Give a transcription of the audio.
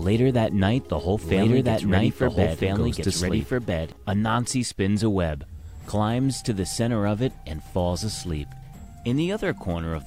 Later that night, the whole family gets ready for bed and goes to sleep. Anansi spins a web, climbs to the center of it, and falls asleep. In the other corner of